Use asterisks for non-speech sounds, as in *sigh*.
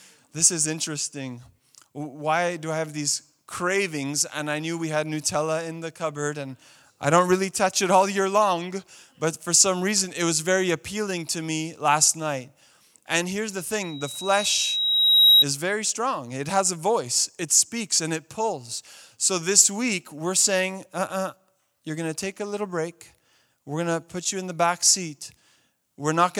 *laughs* this is interesting. Why do I have these cravings? And I knew we had Nutella in the cupboard and I don't really touch it all year long, but for some reason it was very appealing to me last night. And here's the thing the flesh is very strong, it has a voice, it speaks, and it pulls. So this week we're saying, uh uh-uh, uh, you're going to take a little break. We're going to put you in the back seat. We're not